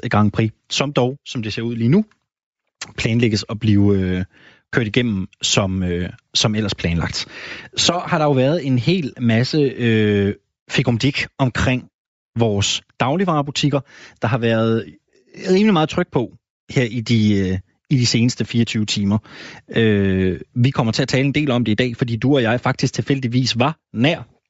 Grand Prix, som dog, som det ser ud lige nu, planlægges at blive, øh, kørt igennem som, øh, som ellers planlagt. Så har der jo været en hel masse øh, fikumdik omkring vores dagligvarerbutikker. Der har været øh, rimelig meget tryk på her i de, øh, i de seneste 24 timer. Øh, vi kommer til at tale en del om det i dag, fordi du og jeg faktisk tilfældigvis var nær